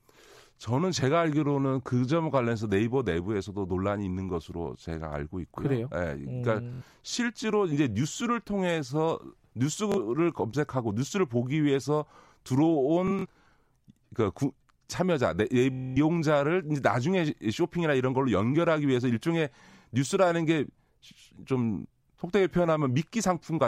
저는 제가 알기로는 그 점 관련해서 네이버 내부에서도 논란이 있는 것으로 제가 알고 있고요. 그래요? 예. 그러니까 음. 실제로 이제 뉴스를 통해서 뉴스를 검색하고 뉴스를 보기 위해서 들어온 그 구, 참여자 네, 네이버 이용자를 이제 나중에 쇼핑이나 이런 걸로 연결하기 위해서 일종의 뉴스라는 게좀 속되게 표현하면 미끼 상품